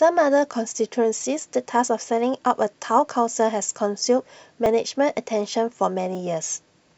some other constituencies the task of setting up A Town Council has consumed management attention for many years